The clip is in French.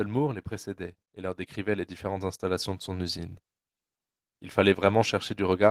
Moore les précédait et leur décrivait les différentes installations de son usine. Il fallait vraiment chercher du regard